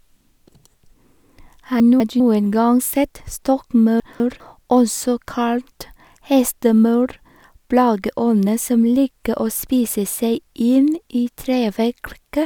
Har du noen gang sett stokkmaur, også kalt hestemaur, plageånden som liker å spise seg inn i treverket?